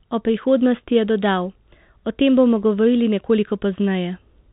O prihodnosti je dodal: "O tem bomo govorili nekoliko pozneje.